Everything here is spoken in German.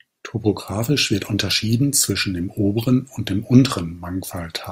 Topografisch wird unterschieden zwischen dem oberen und dem unteren Mangfalltal.